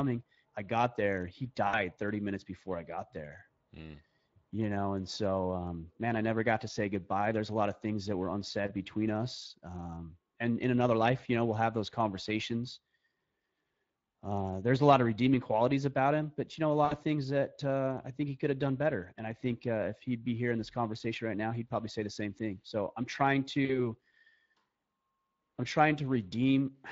coming." I got there. He died 30 minutes before I got there. Mm. You know, and so, um, man, I never got to say goodbye. There's a lot of things that were unsaid between us. Um, and in another life, you know, we'll have those conversations. Uh, there's a lot of redeeming qualities about him, but you know, a lot of things that uh, I think he could have done better. And I think uh, if he'd be here in this conversation right now, he'd probably say the same thing. So I'm trying to, I'm trying to redeem.